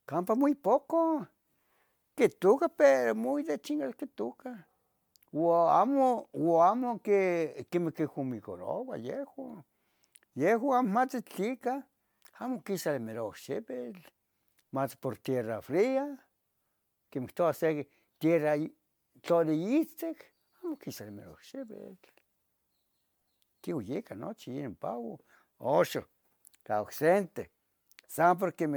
campa muy poco, quitucah pero muy de chinga quitucah uan amo, uam amo que quimi jumigaroa yehuan, yehuan amati tlica amo quisa mero xivitl, max por tierra fria, quemeh quihtouah segui, tierra to de itstic, amo quisa emero xivitl tioueh ica nochi yen pau. Oxoh cah ocsente san por